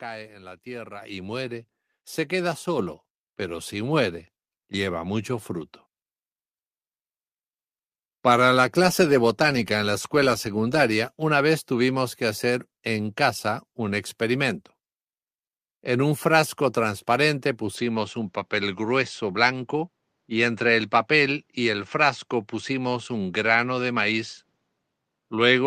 cae en la tierra y muere, se queda solo, pero si muere, lleva mucho fruto. Para la clase de botánica en la escuela secundaria, una vez tuvimos que hacer en casa un experimento. En un frasco transparente pusimos un papel grueso blanco y entre el papel y el frasco pusimos un grano de maíz Luego